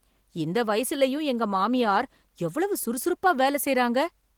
இந்த வயசுலையும் எங்க மாமியார் எவ்வளவு சுறுசுறுப்பா வேலை செய்றாங்க